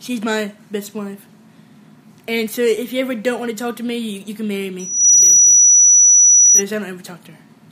She's my best wife. And so if you ever don't want to talk to me, you, you can marry me. That'd be okay. Because I don't ever talk to her.